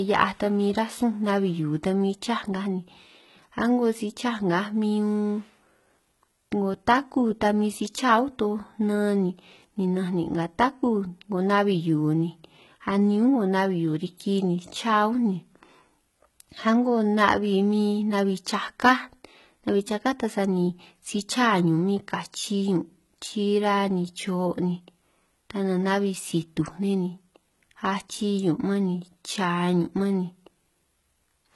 hia'aj ta min ránj sun na'bbi hiu ta min cha ngaj, a'ngo si chaj ngaj min unn 'ngo taku ta min si cha únj toj nan ni ninanj nin' nga taku 'ngo na'bbi hiu ni anin únj na'bbi hiu riki ni cha únj ni, a'ngo na'bbi min na'bbi chakáj na'bbi chakáj ta sani si chá ñun min kachi ñun', chira ni cho' ni ta nanj na'bbi situj nej ni achi ñun' man ni cha ñun' man ni.